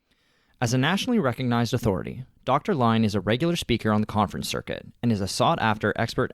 As a nationally recognized authority, Dr. Lyon is a regular speaker on the conference circuit and is a sought after expert